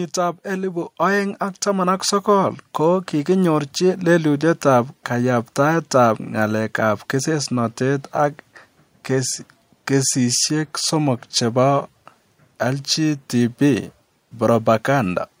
2019 ko kiginyorji lelutyetab kayaptaetab ngalekab kesesnotet ak kesisyek somok chebo ''LGTB propaganda''.